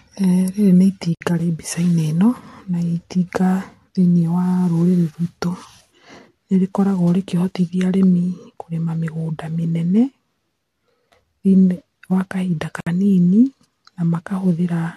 Rĩrĩ nĩ itinga rĩ mbicainĩ ĩno, na itinga thĩinĩ wa rũrĩrĩ rwitũ nĩ rĩkoragwa rĩkĩhotithia arĩmi kũhanda mĩgũnda mĩnene thĩinĩ wa kahinda kanini na makahũthĩra